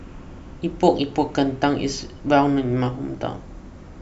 Epok Epok Kentang is well known in my hometown